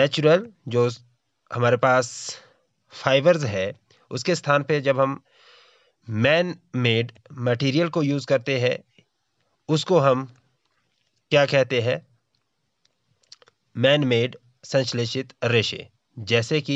natural जो हमारे पास fibres है उसके स्थान पे जब हम मैन मेड मटेरियल को यूज़ करते हैं उसको हम क्या कहते हैं मैन मेड संश्लेषित रेशे जैसे कि